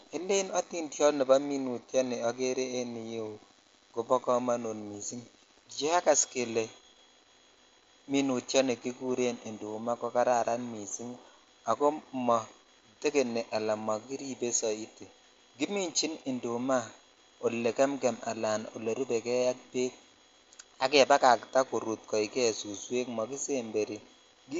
Elen otindiot nebo miutyoni okere en yuuk kobo komonut missing kiakas kele minutyoni kikuren indumaa ko kararan missing ako motekeni ala mokiripe soiti kimichin indumaa ole gemgem ala olerubejei ak bek al kebakataa korut koikei suswek mokisemberi